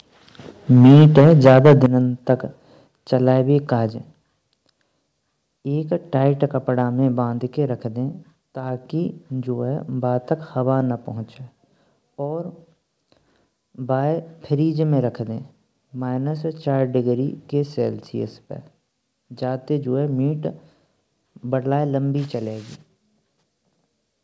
मीट ऐ जियादा दिनन तक चलावे काज, एक टाइट कपड़ा में बाँध कै राख देयिन तकि जो है बाय तक हवा ना पहुंचे। और बाय फ्रीज में राख देयिन, माइनस चार डिग्री के सेल्सियस पे जाते जो है मीट बाले लंबी चलेगी।